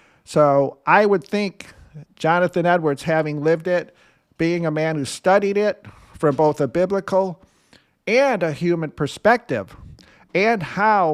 So I would think Jonathan Edwards, having lived it, being a man who studied it from both a biblical and a human perspective, and how